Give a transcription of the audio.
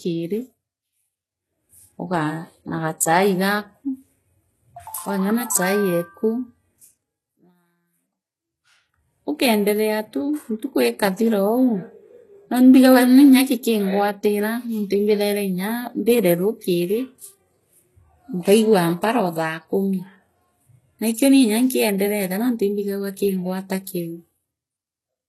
rulikiri ugaa na gachaii gaaku waanyue na chai eku naa likenderea tu ntiku ikathirua no imbigagua nimu nya yikingwatire nontui imbithairi ryaa ndi re ruukiri nkaigua mparaotheakumi naa ikio ni nya nkienderete nonti imbiyagua kiingwata kiu.